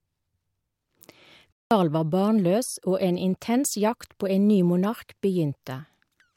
Karl var barnløs, og en intens jakt på en ny monark begynte.